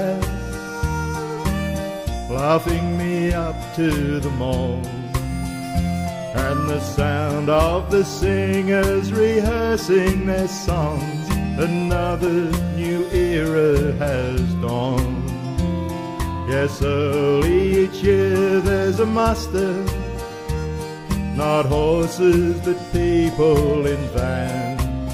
laughing me up to the morn. And the sound of the singers rehearsing their songs, another new era has dawned. Yes, early each year there's a muster, not horses but people in vans